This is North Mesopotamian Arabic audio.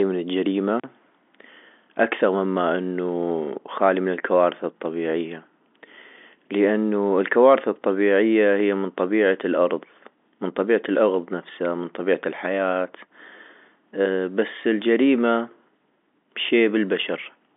من الجريمة اكثغ مما انو خالي من الكوارث الطبيعة - لانو الكوارث الطبيعية هي من طبيعة الارض ، من طبيعة الاغض نفسا من طبيعة الحياة - بس الجريمة شي بالبشر